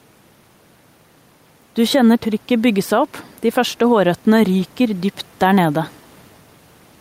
Du kjenner trykket bygge seg opp , de første hårrøttene ryker dypt der nede.